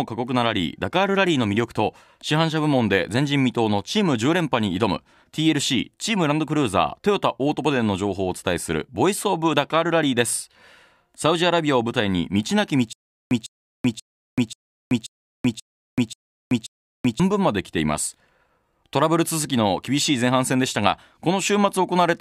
過酷なラリーダカールラリーの魅力と市販車部門で前人未到のチーム10連覇に挑む TLC チームランドクルーザートヨタオートボデンの情報をお伝えするボイスオブダカールラリーですサウジアラビアを舞台に道なき道半分まで来ていますトラブル続きの厳しい前半戦でしたがこの週末行われ